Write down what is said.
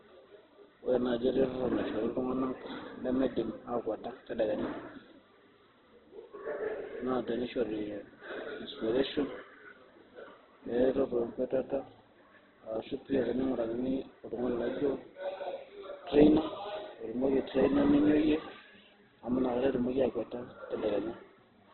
Ore naaji eretoto naishori iltung'ana lemeidim akwata tadekenya, naa teneishori, inspiration peeret enkwetata aasha pia teneing'urakini oltang'ani laijo [ca] trainer naijoiye ama inakata etumoki aakwet tadekenya.